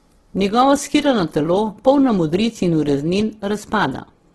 Njegovo shirano telo, polno modric in ureznin, razpada.